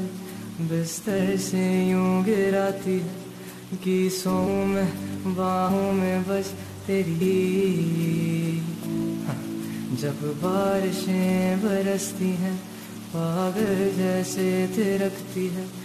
बिस्तर से यूं गिराती है कि सो में बाहों में बस तेरी हाँ, जब बारिशें बरसती हैं पागल जैसे थिरकती है